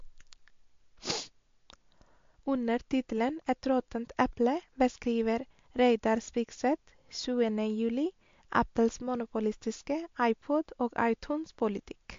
Under tittelen «Et råttent eple » beskriver Reidar Spigseth 7. juli Apples monopolistiske iPod- og iTunes-politikk.